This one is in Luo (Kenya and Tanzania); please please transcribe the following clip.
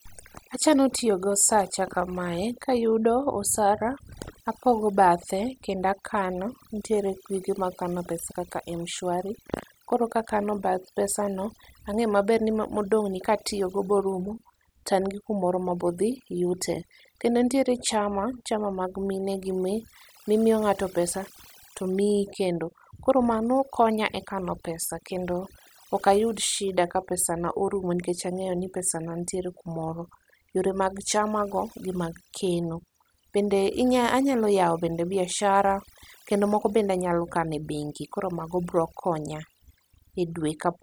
Achano tiyo gosacha kamae kayudo osara tapogo bathe kendo akano ntiere gige mag kano pesa kaka mshwari. Koro kakano bath pesano ang'e maber ni modong' ni katiyo go morumo taan gi kumoro mabo dhi yute. Kendo ntiere chama chama mag mine gi mi mimiyo ng'ato pesa tomiyi kendo. Koro mano konya e kano pesa kendo ok ayud sida ka pesa na orumo nikech ang'eyo ni pesa na ntiere kumoro. Yore mag chama gi mag keno. Bende inya anyalo yawo bende biashara kendo moko bende anyalo kane bengi koro mago bro konya e dwe ka